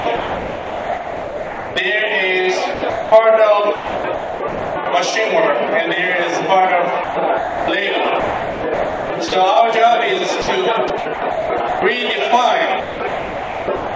there is part of machine work, and there is part of labor. So our job is to redefine